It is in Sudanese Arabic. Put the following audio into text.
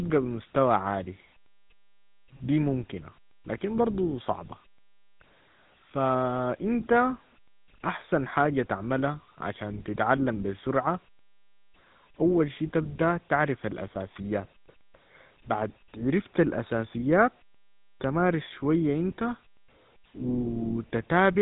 تبقى بمستوى عالي، دي ممكنة لكن برضو صعبة، ف- انت احسن حاجة تعملها عشان تتعلم بسرعة اول شي تبدا تعرف الاساسيات، بعد عرفت الاساسيات تمارس شوية انت و- تتابع